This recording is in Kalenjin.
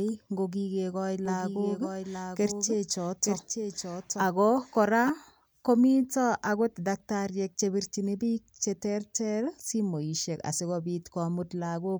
ngo kigegoe lagok kerichechoto ago kora komito agot daktariek chebirchini biik cheterter simoisiek asigopit komut lagok